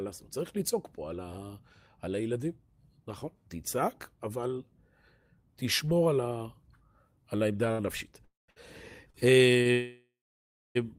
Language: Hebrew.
לעשות? צריך לצעוק פה על, ה, על הילדים. נכון, תצעק, אבל תשמור על, ה, על העמדה הנפשית. אה,